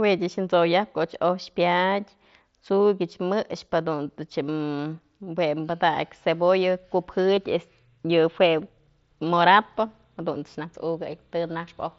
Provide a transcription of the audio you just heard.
Jue ëch t'soyap ko'och oj pyadë t'sukyëch mëxpë jadunt's jue padak cebolla kup jëdyë es, yë jue moratpë jadunt's nas ukëy të naxpë oj